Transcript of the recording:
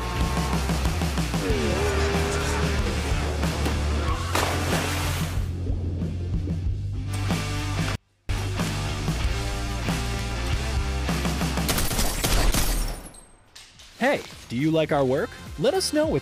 Do you like our work? Let us know with